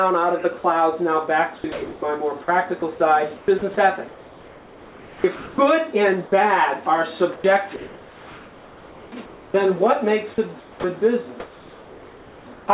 out of the clouds now back to my more practical side, business ethics. If good and bad are subjective, then what makes a good business? How